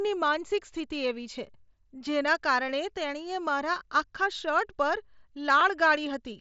માનસિક સ્થિતિ એવી છે જેના કારણે તેણીએ મારા આખા શર્ટ પર લાળ ગાળી હતી.